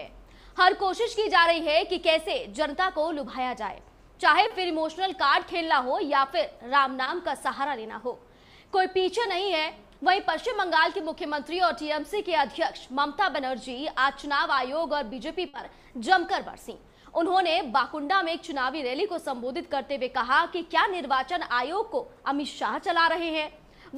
हर कोशिश की जा रही है कि कैसे जनता को लुभाया जाए चाहे फिर इमोशनल कार्ड खेलना हो या फिर राम नाम का सहारा लेना हो कोई पीछे नहीं है वहीं पश्चिम बंगाल के मुख्यमंत्री और टीएमसी के अध्यक्ष ममता बनर्जी आज चुनाव आयोग और बीजेपी पर जमकर बरसी उन्होंने बाकुंडा में एक चुनावी रैली को संबोधित करते हुए कहा कि क्या निर्वाचन आयोग को अमित शाह चला रहे हैं